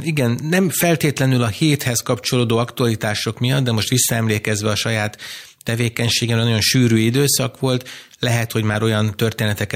igen, nem feltétlenül a héthez kapcsolódó aktualitások miatt, de most visszaemlékezve a saját tevékenységem nagyon sűrű időszak volt, lehet, hogy már olyan történeteket